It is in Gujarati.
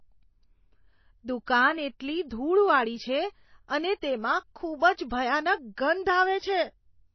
દુકાન એટલી ધૂળવાળી છે અને તેમાં ખૂબ જ ભયાનક ગંધ આવે છે.